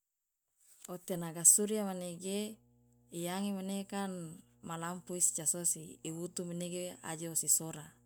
o tenaga surya manege iyange manege kan ma lampu isi cas osi iwutu manege aje wosi sora.